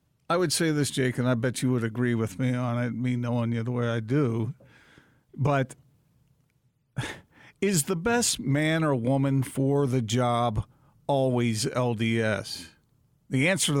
I would say this, Jake, and I bet you would agree with me on it, me knowing you the way I do. But is the best man or woman for the job always LDS? The answer to